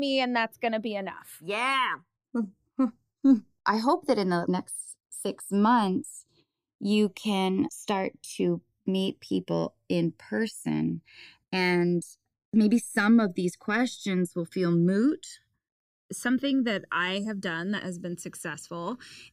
me and that's going to be enough. Yeah. I hope that in the next 6 months you can start to meet people in person and maybe some of these questions will feel moot. Something that I have done that has been successful